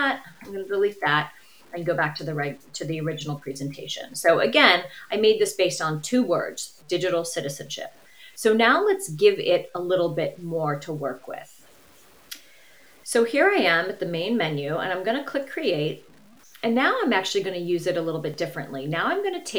that. I'm gonna delete that and go back to the right to the original presentation. So again, I made this based on two words, digital citizenship. So now let's give it a little bit more to work with. So here I am at the main menu and I'm gonna click create. And now I'm actually gonna use it a little bit differently. Now I'm gonna take